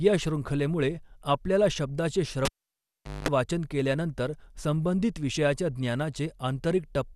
या शृङ्खलेमुळे आपल्याला शब्दाचे श्रवण वाचन केल्यानंतर संबंधित विषयाच्या ज्ञानाचे आंतरिक टप्पे